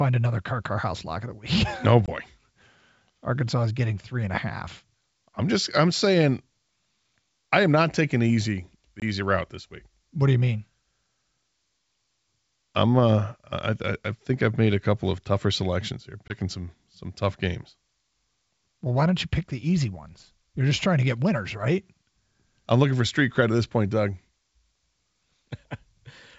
find another car car house lock of the week. oh boy. Arkansas is getting three and a half. I'm just I'm saying I am not taking the easy the easy route this week. What do you mean? I'm uh I I think I've made a couple of tougher selections here, picking some some tough games. Well, why don't you pick the easy ones? You're just trying to get winners, right? I'm looking for street cred at this point, Doug.